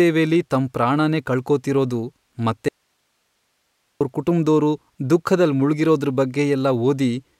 ಸೇವೆಲಿ ತಮ್ ಪ್ರಾಣನೇ ಕಳ್ಕೋತಿರೋದು ಮತ್ತೆ ಅವ್ರ್ ಕುಟುಂಬ್ದೋರು ದುಃಖದಲ್ ಮುಳ್ಗಿರೋದ್ರ್ ಬಗ್ಗೆಯೆಲ್ಲ ಓದಿ